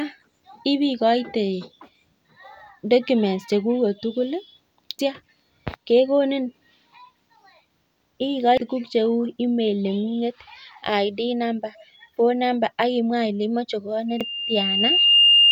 ibikoite documents chekuket tukul ih akitiakekonin ikoite document neng'ung'et ak phone number akimwa Ile imoche kot netiana